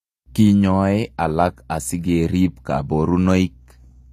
Kinyoee alak asikee riib kaborunoik